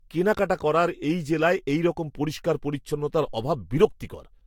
কেনাকাটা করার এই জেলায় এইরকম পরিষ্কার পরিচ্ছন্নতার অভাব বিরক্তিকর!